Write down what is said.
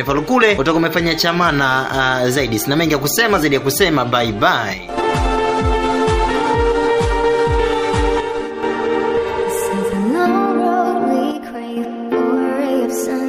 Ukinifollow kule utakuwa umefanya chamana uh, ah, zaidi. Sina mengi ya kusema zaidi ya kusema bye bye.